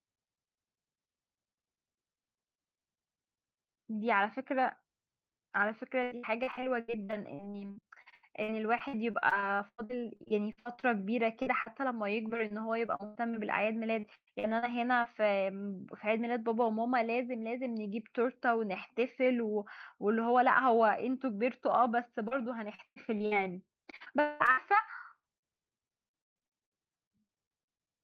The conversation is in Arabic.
دي على فكرة على فكرة دي حاجة حلوة جدا اني ان الواحد يبقى فاضل يعني فترة كبيرة كده حتى لما يكبر ان هو يبقى مهتم بالاعياد ميلاد يعني انا هنا في في عيد ميلاد بابا وماما لازم لازم نجيب تورتة ونحتفل و... واللي هو لا هو انتوا كبرتوا اه بس برضو هنحتفل يعني بس عارفة